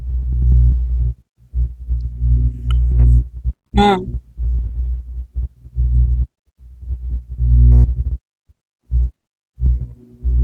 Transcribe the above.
Hum.